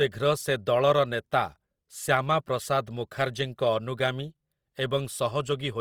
ଶୀଘ୍ର ସେ ଦଳର ନେତା ଶ୍ୟାମା ପ୍ରସାଦ ମୁଖାର୍ଜୀଙ୍କ ଅନୁଗାମୀ ଏବଂ ସହଯୋଗୀ